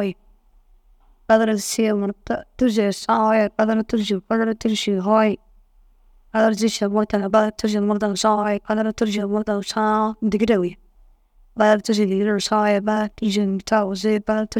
kadara disii ye murta uss kadara disii ye murta ussu saã foo kadara disii ye murta yîsii kadara disii ye murta yîsii saã foo kadara tûrusu kadara tûrusu ye foo kadara tûrusu ye murdom kadara tûrusu ye murdom saã foo kadara tûrusu ye dîgirem kadara tûrusu ye dîgirem saã foo kadara tûrusu ye murta aguzuu kadara tûrusu